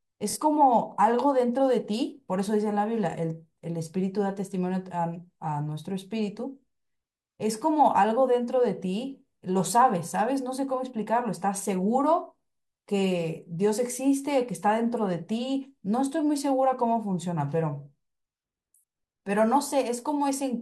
es como algo dentro de ti, por eso dice en la Biblia, el, el espíritu da testimonio a, a nuestro espíritu, es como algo dentro de ti, lo sabes, ¿sabes? No sé cómo explicarlo, estás seguro que Dios existe, que está dentro de ti, no estoy muy segura cómo funciona, pero, pero no sé, es como ese